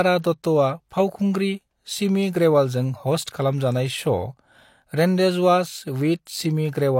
Lara दत्ताआ पावखुंग्रि सिमी ग्रेवाल जों हस्त खालामजानाय श' 'रेंडेजवास विद सिमी ग्रेवाल'